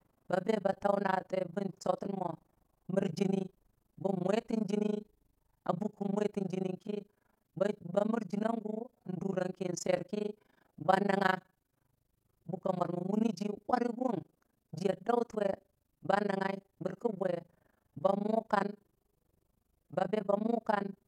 ba be ba taunaate bən sotə mo mər jənni bən mulitən jənni a bʊkən mwatən jənniyang ki ba mərjina gʊ n'dʊrong ki, sweir ki ba nəngnga bʊka mwarmən wʊnni jii warə gʊ jiiya dautənwe ba nəngnga bərkə bwe ba mʊkan ba be ba mʊkan